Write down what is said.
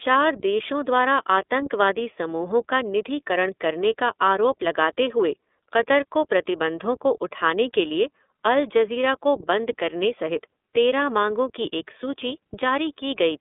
चार देशों द्वारा आतंकवादी समूहों का निधिकरण करने का आरोप लगाते हुए क़तर को प्रतिबंधों को उठाने के लिए अल जज़ीरा को बंद करने सहित तेरह मांगों की एक सूची जारी की गई